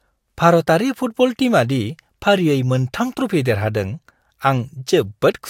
भारतारि फुटबल टीमादि फारियै मोन 3 ट्रफी देरहादों, आं जोबोद